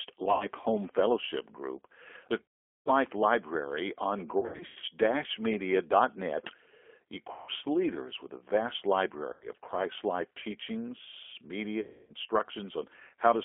Life Home Fellowship group. The Life Library on grace-media.net equips leaders with a vast library of Christ life teachings, media, instructions on how to